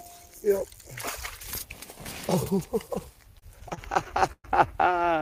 Yep. Oh.